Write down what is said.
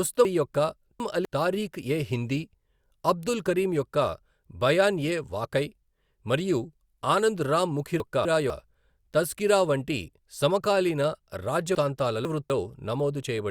రుస్తమ్ అలీ యొక్క తారీఖ్ ఎ హిందీ, అబ్దుల్ కరీం యొక్క బయాన్ ఎ వాకై మరియు ఆనంద్ రామ్ ముఖిరా యొక్క తజ్కిరా వంటి సమకాలీన రాజ్య వృత్తాంతాలలో నమోదు చేయబడ్డాయి.